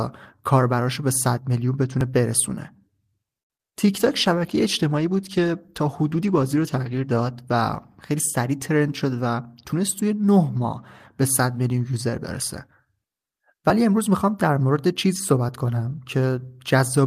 کاربراش به 100 میلیون بتونه برسونه تیک تاک شبکه اجتماعی بود که تا حدودی بازی رو تغییر داد و خیلی سریع ترند شد و تونست توی 9 ماه به 100 میلیون یوزر برسه ولی امروز میخوام در مورد چیزی صحبت کنم که جذابیت